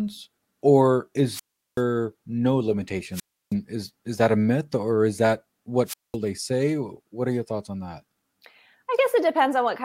or is there no limitations? mean, is is that a myth, or is that what they say? What are your thoughts on that? I guess it depends on what